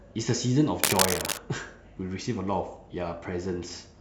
it's the season of joy ah we receive a lot of ya presents